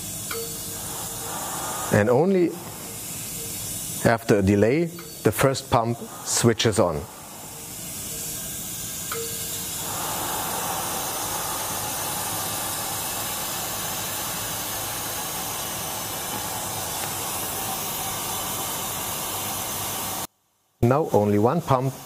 And only after a delay, the first pump switches on. Now only one pump